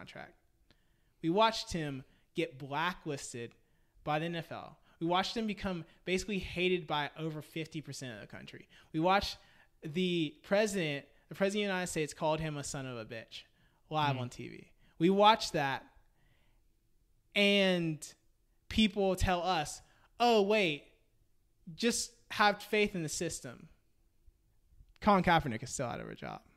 contract. We watched him get blacklisted by the NFL. We watched him become basically hated by over 50% of the country. We watched the president, the president of the United States called him a son of a bitch live mm. on TV. We watched that and people tell us, "Oh, wait, just have faith in the system." Colin Kaepernick is still out of a job.